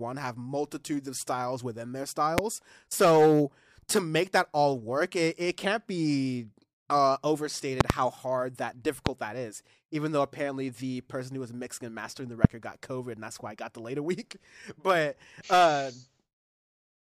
have multitudes of styles within their styles. So to make that all work, it, it can't be uh, overstated how hard that difficult that is. Even though apparently the person who was mixing and mastering the record got COVID, and that's why I got delayed a week. But uh,